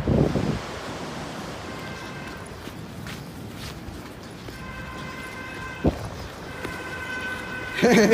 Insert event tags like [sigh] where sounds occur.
[laughs]